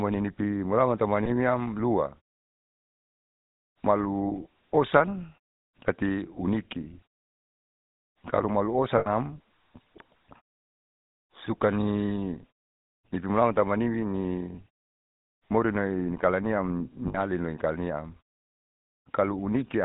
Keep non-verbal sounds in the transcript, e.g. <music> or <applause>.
amoinipi mulamantau manimi am lua maluosan tati uniki kalo malu osanam <noise> sukani nimulaman tau manimini morinai kalaniamialiluikalaniam kalu unikiam